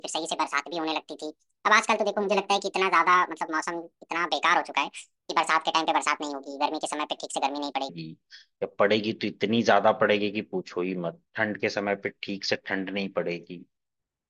फिर सही से बरसात भी होने लगती थी अब आजकल तो देखो मुझे लगता है कि इतना ज्यादा मतलब मौसम इतना बेकार हो चुका है कि बरसात के टाइम पे बरसात नहीं होगी गर्मी के समय पे ठीक से गर्मी नहीं पड़ेगी या पड़ेगी तो इतनी ज्यादा पड़ेगी कि पूछो ही मत ठंड के समय पे ठीक से ठंड नहीं पड़ेगी